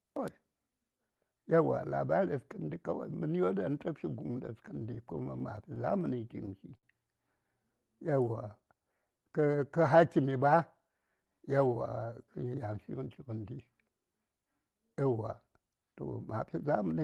oi aeywa labares kəndi kawai mənyo ɗaŋ tə fi guŋdəs kəndi kuma ma fi zamani chimshi aeyauwa kə kə hakimi ba aeyauwa yaŋshi gənchi gəndi aeywa toh ma fi zamani